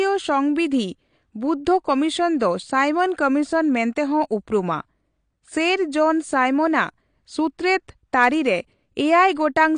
ᱥᱚᱝᱵᱤᱫᱷᱤ ᱵᱚᱫᱽᱫᱷᱚ ᱠᱚᱢᱤᱥᱚᱱ ᱫᱚ Simon commission ᱢᱮᱱᱛᱮᱦᱚᱸ ᱩᱯᱨᱩᱢᱟ, ᱥᱮᱨ ᱡᱚᱱ ᱥᱟᱭᱢᱚᱱ ᱟᱜ ᱥᱩᱛᱨᱮᱫ ᱛᱟᱹᱨᱤ ᱨᱮ ᱮᱭᱟᱭ ᱜᱚᱴᱟᱝ